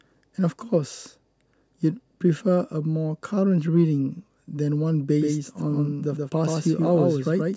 and of course you prefer a more current reading than one based on the past few hours right